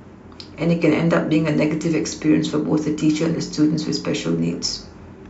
and it can end up being a negative experience for both the teacher and the student with special needs